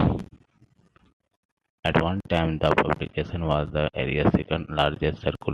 At one time the publication was the area's second largest circulating